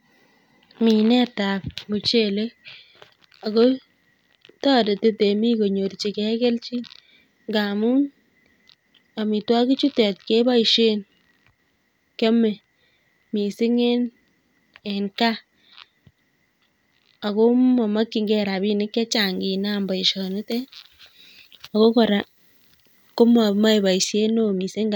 Minet ap muchelek akotoreti temik konyorchigei kelchin ngaamun amitwogik chutek keboisie kyame miising'in eng' gaa ako mamakchingei rabinik chechang' nginam boision nete ako kora komamae boisiet neoo miising' nga